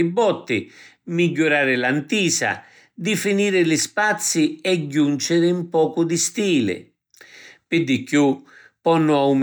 botti, migghiurari la ntisa, difiniri li spazi e junciri ‘n pocu di stili. Pi di chiù, ponnu